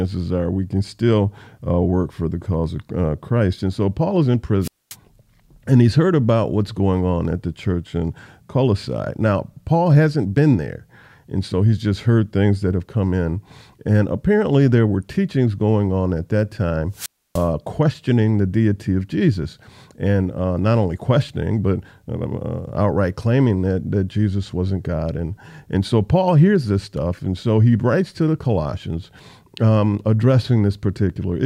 are, we can still uh, work for the cause of uh, Christ. And so Paul is in prison and he's heard about what's going on at the church in Colossae. Now, Paul hasn't been there, and so he's just heard things that have come in. And apparently, there were teachings going on at that time uh, questioning the deity of Jesus. And uh, not only questioning, but uh, outright claiming that, that Jesus wasn't God. And, and so Paul hears this stuff, and so he writes to the Colossians um, addressing this particular